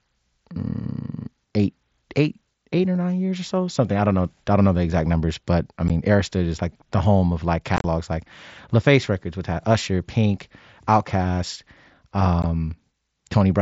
mm, eight eight eight or nine years or so, something. I don't know. I don't know the exact numbers, but I mean, Arista is like the home of like catalogs like LaFace Records, which had Usher, Pink, Outkast, um, Toni